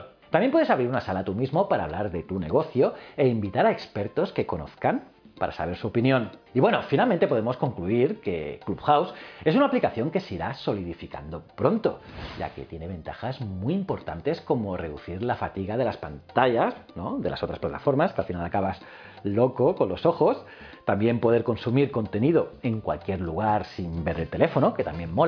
También puedes abrir una sala tú mismo para hablar de tu negocio e invitar a expertos que conozcan para saber su opinión. Y bueno, finalmente podemos concluir que Clubhouse es una aplicación que se irá solidificando pronto, ya que tiene ventajas muy importantes como reducir la fatiga de las pantallas, ¿no? de las otras plataformas, que al final acabas loco con los ojos, también poder consumir contenido en cualquier lugar sin ver el teléfono, que también